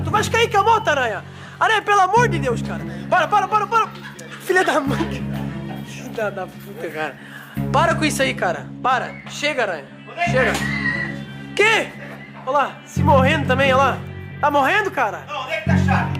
Tu vais cair com a moto, aranha. Aranha, pelo amor de Deus, cara. Para, para, para, para. Filha da mãe. Filha da puta, cara. Para com isso aí, cara. Para. Chega, aranha. Chega. Que? Olha lá, se morrendo também, olha lá. Tá morrendo, cara? Não, onde é que tá a chave?